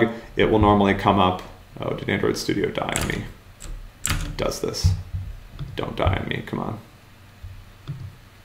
it will normally come up. Oh, did Android Studio die on me? does this. Don't die on me, come on.